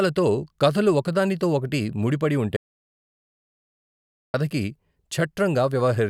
కథలు ఒక దానితో ఓకటి ముడి పడి ఉంటాయి, కథకి ఛట్రంగా